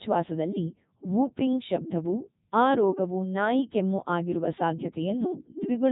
ಉಚ್ಛ್ವಾಸದಲ್ಲಿ "whooping" ಶಬ್ದವು ಆ ರೋಗವು ನಾಯಿಕೆಮ್ಮು ಆಗಿರುವ ಸಾಧ್ಯತೆಯನ್ನು